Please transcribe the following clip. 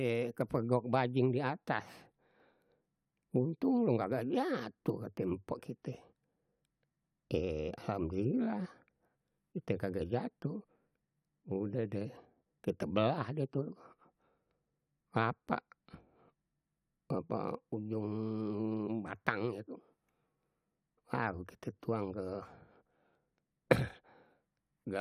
kite kepergok bajing di atas. Untung lu kagak jatuh kate mpok kite. Eh, alhamdulillah, kita kagak jatuh. Udah deh, kite belah deh tuh, kelapa kelapa ujung batangnya tuh. Ah udah tu tuang ke